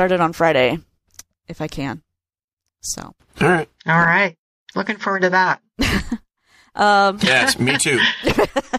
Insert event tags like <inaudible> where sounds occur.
it on Friday if I can. So, all right, all right, looking forward to that. <laughs> Um, yes, me too. <laughs>